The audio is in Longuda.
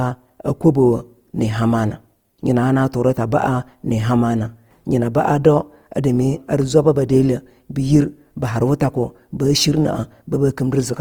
a kobowo ni haman nyina na baa daw a dami ar zwababa deleh bi shurwu taku ba shirma a ba kimdir